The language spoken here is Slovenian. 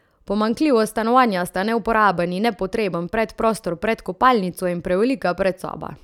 Pomanjkljivost stanovanja sta neuporaben in nepotreben predprostor pred kopalnico in prevelika predsoba.